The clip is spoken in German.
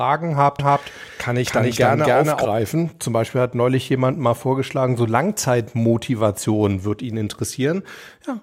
Fragen habt, kann ich dann gerne aufgreifen. Zum Beispiel hat neulich jemand mal vorgeschlagen, so Langzeitmotivation wird ihn interessieren. Ja,